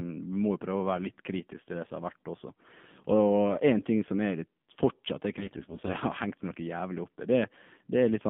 men må jo prøve å være litt kritisk til det som har vært også. Og én ting som jeg fortsatt er kritisk på, som jeg har hengt meg noe jævlig opp i, det, det er litt